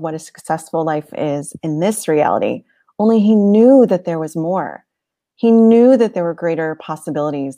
what a successful life is in this reality, only he knew that there was more. He knew that there were greater possibilities